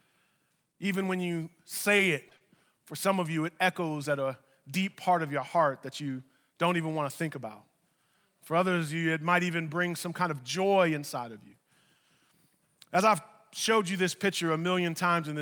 Even when you say it, for some of you, it echoes at a deep part of your heart that you don't even want to think about. For others of you, it might even bring some kind of joy inside of you. As I've showed you this picture a million times in this